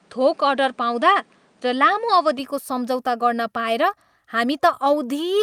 थोक अर्डर पाउँदा र लामो अवधिको सम्झौता गर्न पाएर हामी त औधी